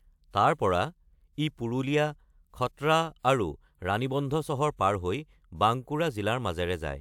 তাৰ পৰা, ই পুৰুলীয়া, খটৰা আৰু ৰাণীবন্ধ চহৰ পাৰ হৈ বাংকুৰা জিলাৰ মাজেৰে যায়।